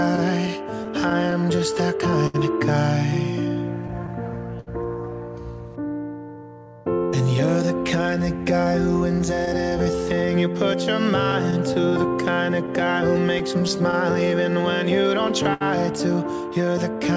guy. I am just that kind of guy. And you're the kind of guy who wins at everything you put your mind to. The kind of guy who makes them smile even when you don't try to. You're the